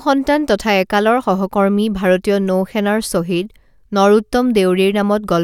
সন্তান তথা একালৰ সহকৰ্মী ভাৰতীয় নৌসেনাৰ শ্বহীদ নৰোত্তম দেউৰীৰ নামত